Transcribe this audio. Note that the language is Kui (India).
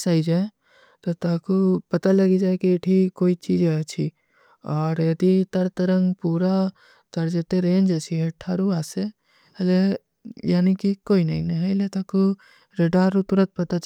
ଆଈ ଜାଏ, ତୋ ତାକୋ ପତା ଲଗୀ ଜାଏ କି ଯେ ଥୀ କୋଈ ଚୀଜ ହୈ ଅଚ୍ଛୀ। ଔ। ର ଏଦି ତର ତରଂଗ ପୂରା ତର ଜେତେ ରେଂଜ ହୈଂ ଜୈସେ ହେଟ୍ଥାରୂ ଆସେ, ଅଗର ଯାନି କି କୋଈ ନହୀଂ ନହୀଂ, ଅଗର ତାକୋ ରଡାରୋ ତୁରଥ ପତା